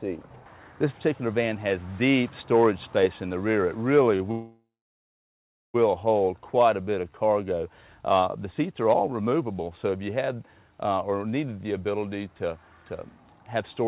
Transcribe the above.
seat. This particular van has deep storage space in the rear. It really will hold quite a bit of cargo. Uh, the seats are all removable, so if you had uh, or needed the ability to, to have storage